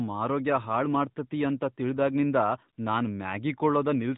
ಆರೋಗ್ಯ ಹಾಳ್ ಮಾಡ್ತತಿ ಅಂತ ತಿಳ್ದಾಗ್ನಿಂದ ನಾನ್ ಮ್ಯಾಗಿ ಕೊಳ್ಳೋದ